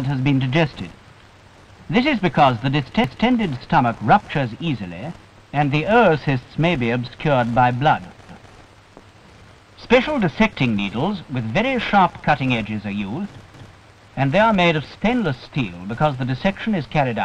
has been digested. This is because the distended stomach ruptures easily and the oocysts may be obscured by blood. Special dissecting needles with very sharp cutting edges are used and they are made of stainless steel because the dissection is carried